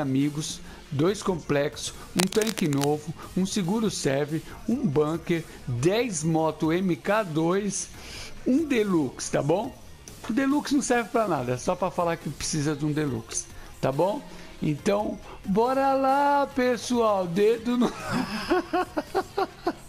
amigos, dois complexos, um tanque novo, um seguro serve, um bunker, 10 moto MK2, um deluxe, tá bom? O deluxe não serve para nada, é só para falar que precisa de um deluxe, tá bom? Então, bora lá, pessoal, dedo no